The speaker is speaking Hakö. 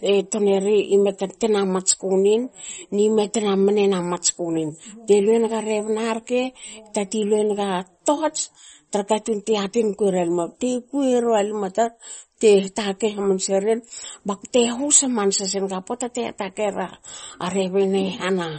tuneri lme tena matsu nin. nime temne na matskunin. nime temne na matsku nin. Bte lue naga rebna reke tati luenaga tohats tra katun te kui era lme bte kuiera lme tar bte hatakei hamanse ren bak hus hamansa sinigi. a pota te hatakei era rebni han